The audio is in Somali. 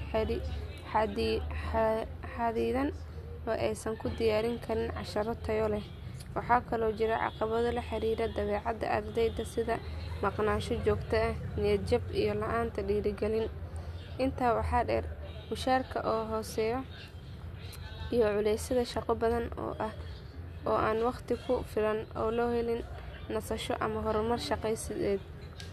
xadidan oo aysan ku diyaarin karin casharro tayo leh. Waxaa kaloo jira caqabado la xiriira dabeecadda ardayda sida maqnaansho joogto ah, niyad jab iyo la'aanta dhiirigelin. Intaa waxaa dheer mushaarka oo hooseeya iyo culeysyada shaqo badan oo aan waqti ku filan loo helin nasasho ama horumar